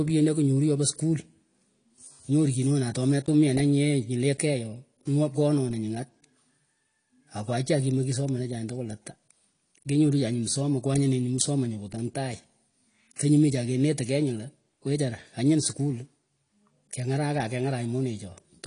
ropien chih kinyoruh chopah skull nyorchip anah atoh metumiananyeh nyileh kyeh ooh ngoh pkwonoh ananyuh ngat akwahchahkimeki somanechah tkwul atah kenyoruh chah nguh msomo kwanyi nit nguh msomo kutang tagh kenyih michah kenetah kegh nguh lah wechara anyin skullih kengaraka akengaraka monechoh